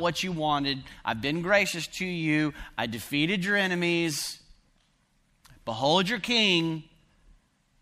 what you wanted, I've been gracious to you, I defeated your enemies, behold your king.